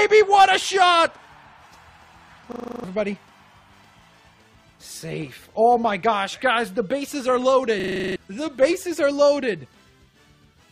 baby, what a shot! everybody. Safe. Oh my gosh, guys, the bases are loaded. The bases are loaded.